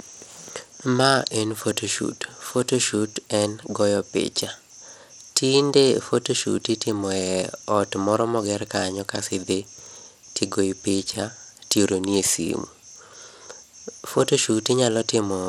Ma en photoshoot. Photoshoot en goyo picha. Tinde photoshoot itimo e ot moro moger kanyo kas idhi tigoyi picha tioroni e simu. Photoshoot inyalo timo